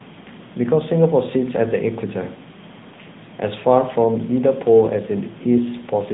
because Singapore sits at the equator as far from either pole as it is possible